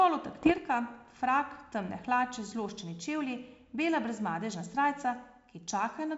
stolu taktirka, frak, temne hlače, zloščeni čevlji, bela brezmadežna srajca, ki čakajo na